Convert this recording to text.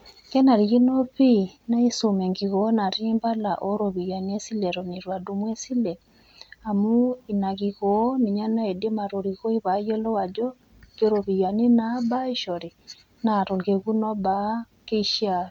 Kenarikino pii naisom enkikoo natii impala o rupiani esile eton eitu adumu esile, amu ina kikoo ninye naidim atorikoi payiolou ajo ke rupiani nabaa aishori naa tolkekun obaa keishaa